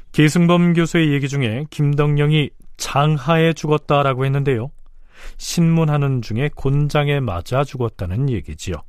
계승범 교수의 얘기 중에 김덕령이 장하에 죽었다라고 했는데요. 신문하는 중에 곤장에 맞아 죽었다는 얘기지요.